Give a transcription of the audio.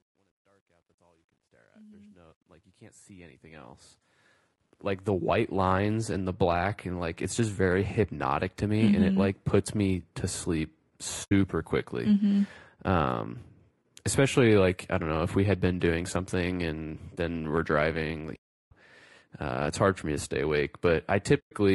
when it's dark out, that's all you can stare at. Mm-hmm. There's no like you can't see anything else. Like the white lines and the black and like it's just very hypnotic to me mm-hmm. and it mm-hmm. like puts me to sleep super quickly. Mm-hmm. Um especially like I don't know if we had been doing something and then we're driving, uh, it's hard for me to stay awake. But I typically